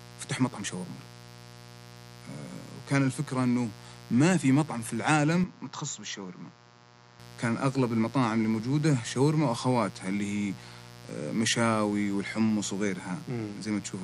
فتح مطعم شاورما آه، وكان الفكرة أنه ما في مطعم في العالم متخصص بالشاورما كان أغلب المطاعم اللي موجودة شاورما وأخواتها اللي هي آه، مشاوي والحمص وغيرها مم. زي ما تشوف